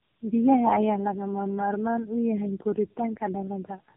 Biyaha ayaa lagama maarmaan u ah koritaanka dalagga.